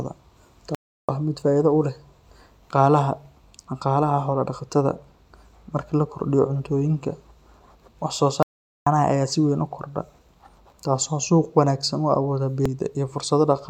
ah mid faa’iido u leh dhaqaalaha dhaqaalaha xoolo-dhaqatada. Marka la kordhiyo cuntooyinka, wax-soosaarka caanaha ayaa si weyn u kordha, taasoo suuq wanaagsan u abuurta beeraleyda iyo fursado dhaqaale